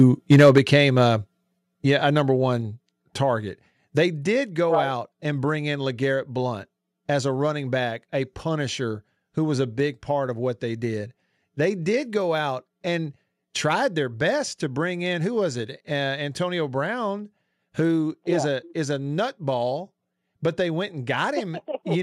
you know, became a yeah, a number one target. They did go right. out and bring in LeGarrette Blunt as a running back, a punisher who was a big part of what they did. They did go out and tried their best to bring in who was it? Uh, Antonio Brown, who is yeah. a is a nutball but they went and got him. you